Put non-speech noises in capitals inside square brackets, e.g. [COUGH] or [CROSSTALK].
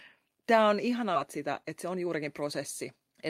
[LAUGHS] Tämä on ihanaa, avaat sitä, että se on juurikin prosessi, et